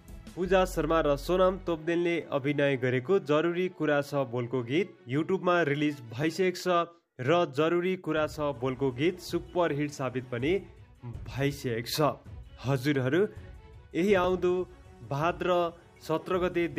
पूजा शर्मा र सोनाम तोपदेनले अभिनय गरेको जरुरी कुरा छ बोलको गीत युट्युबमा रिलिज भइसकेको छ र जरुरी कुरा छ बोलको गीत सुपर हिट साबित पनि भइसकेको छ हजुरहरू यही आउँदो भाद्र सत्र गते